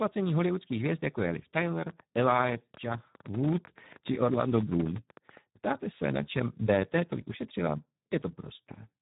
zaplacení hollywoodských hvězd, jako je Liv Tyler, Eli Chach, Wood či Orlando Bloom. Ptáte se, na čem BT tolik ušetřila? Je to prosté.